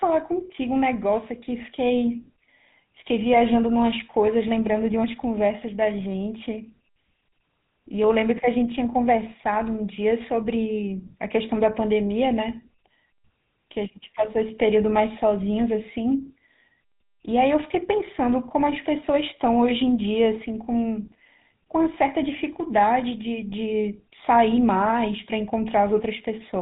falar contigo um negócio aqui. Fiquei, fiquei viajando numas coisas, lembrando de umas conversas da gente. E eu lembro que a gente tinha conversado um dia sobre a questão da pandemia, né? Que a gente passou esse período mais sozinhos, assim. E aí eu fiquei pensando como as pessoas estão hoje em dia, assim, com, com uma certa dificuldade de, de sair mais para encontrar as outras pessoas,